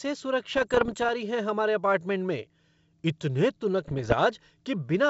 सुरक्षा कर्मचारी हैं हमारे अपार्टमेंट में? इतने तुनकमिज़ाज कि बिना